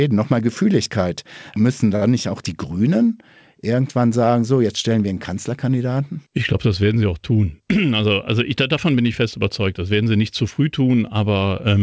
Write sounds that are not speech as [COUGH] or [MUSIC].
reden. Nochmal Gefühligkeit. Müssen dann nicht auch die Grünen irgendwann sagen, so, jetzt stellen wir einen Kanzlerkandidaten? Ich glaube, das werden sie auch tun. [CLEARS THROAT] Also, also ich, davon bin ich fest überzeugt. Das werden sie nicht zu früh tun, aber